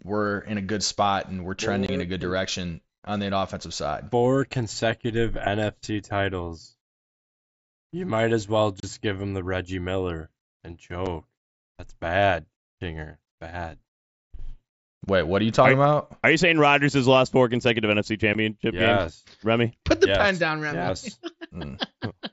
we're in a good spot and we're trending in a good direction on the offensive side. Four consecutive NFC titles. You might as well just give him the Reggie Miller and joke. That's bad, Dinger. Bad. Wait, what are you talking are, about? Are you saying Rodgers has lost four consecutive NFC Championship yes. games? Remy, put the yes. pen down, Remy. Yes, mm.